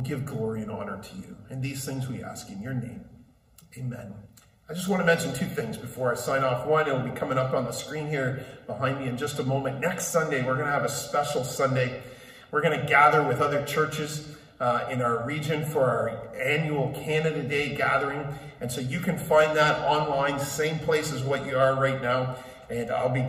give glory and honor to you. And these things we ask in your name. Amen. I just want to mention two things before I sign off. One, it'll be coming up on the screen here behind me in just a moment. Next Sunday, we're going to have a special Sunday. We're going to gather with other churches uh, in our region for our annual Canada Day gathering. And so you can find that online, same place as what you are right now. And I'll be